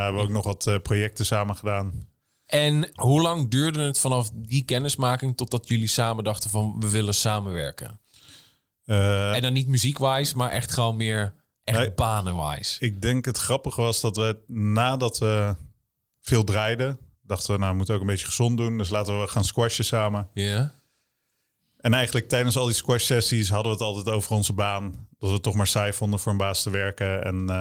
hebben ook nog wat eh, projecten samen gedaan. En hoe lang duurde het vanaf die kennismaking totdat jullie samen dachten van we willen samenwerken? en dan niet muziekwijs, maar echt gewoon meer echt nee, banenwijs. Ik denk het grappige was dat we nadat we veel draaiden, dachten we, nou, we moeten ook een beetje gezond doen. Dus laten we gaan squashen samen. Ja. En eigenlijk tijdens al die squash sessies hadden we het altijd over onze baan. Dat we toch maar saai vonden voor een baas te werken. En